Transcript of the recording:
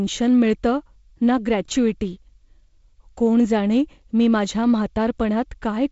pension मिळतं ना gratuity, कोण जाणे मी माझ्या म्हातारपणात काय